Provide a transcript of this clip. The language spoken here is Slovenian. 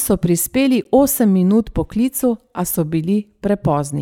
so prispeli osem minut po klicu, a so bili prepozni.